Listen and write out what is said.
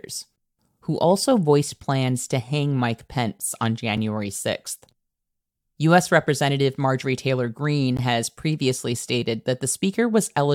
who also voiced plans to hang Mike Pence on January 6th. U.S. Representative Marjorie Taylor Greene has previously stated that the Speaker was